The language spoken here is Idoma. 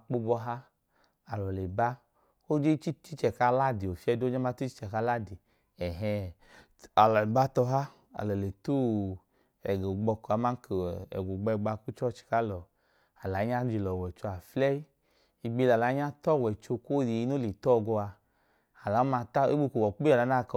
kpo bọha, alọ le ba oje tichichẹ ofieduu oma t’ichiichẹ k’aladi ẹhẹe̱, aloi batoha, alọi tuu ego gbọko aman, kuu ẹgo gbẹgba afulei. Igbihi na lainya t’ọwọicho ko k’oyei no le tọọ gọọ a, alaọma ta ohigbu ku ọkpihọ a nana